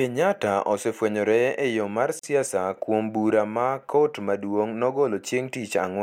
Kenyatta osefwenyore e yo mar siasa kuom bura ma Kot Maduong’ nogolo chieng’ tich ang’wen,